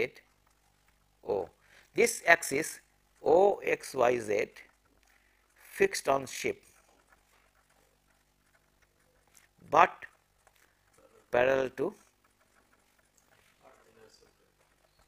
O. This axis O X Y Z fixed on ship but parallel to